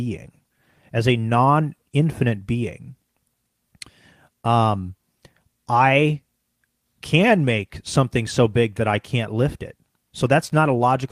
being, as a non infinite being, um, I can make something so big that I can't lift it. So that's not a logical